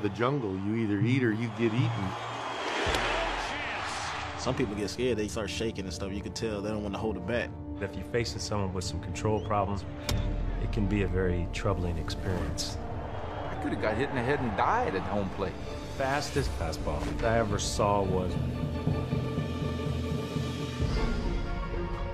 the jungle. You either eat or you get eaten. Some people get scared, they start shaking and stuff. You can tell they don't want to hold it back. If you're facing someone with some control problems, it can be a very troubling experience could have got hit in the head and died at home plate. Fastest fastball I ever saw was.